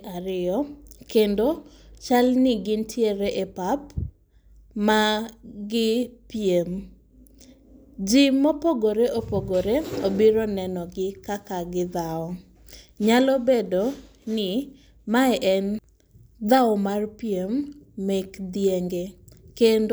ariyo kendo chalni gintiere e pap magipiem. Jii mopogore opogore obiro nenogi kaka gi dhao. Nyalo bedoni mae en dhao mar piem mek dhienge kendo